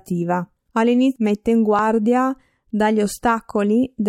creativa. All'inizio mette in guardia dagli ostacoli della